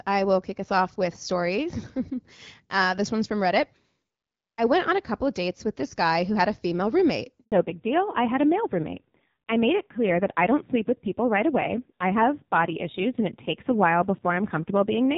I will kick us off with stories. uh, this one's from Reddit. I went on a couple of dates with this guy who had a female roommate. No big deal. I had a male roommate. I made it clear that I don't sleep with people right away. I have body issues and it takes a while before I'm comfortable being